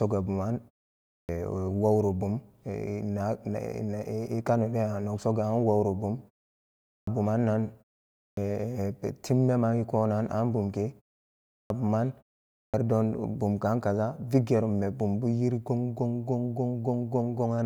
soga buman woo i kano de nok soga an wowru bum bumannan timmeman ikonan an buam ke buman don bum kaan kaza vigerum me bumbu yiri gongong gong gong gong gong a